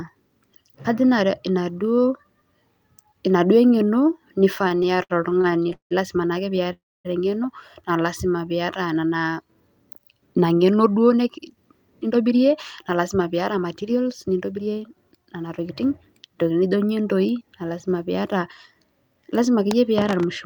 ina, ina duo, ina duo ing'wno nifaa niata oltung'ani. Lazima niata naake eng'eno naa lazima piata naa ina ng'eno duo nintobirie, piata materials nintobirie nena tokiting, tokiting nijo inyundoi naa lazima piiyata. lazima akeyie piyata